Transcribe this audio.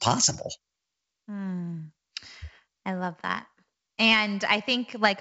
possible. Mm, I love that. And I think like